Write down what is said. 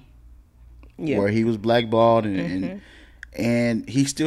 yeah. where he was blackballed and, mm-hmm. and, and he still